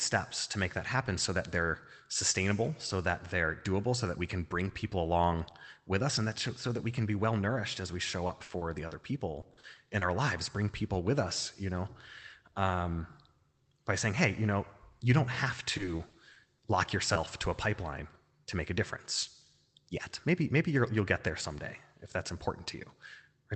steps to make that happen, so that they're sustainable, so that they're doable, so that we can bring people along with us, and that sh- so that we can be well nourished as we show up for the other people in our lives. Bring people with us, you know um, by saying, hey, you know, you don't have to lock yourself to a pipeline to make a difference yet. Maybe maybe you will get there someday if that's important to you. Right?